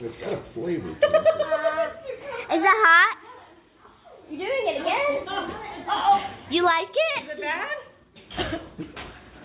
it's got a flavor. Is it hot? You're doing it again. Uh oh. You like it? Is it bad?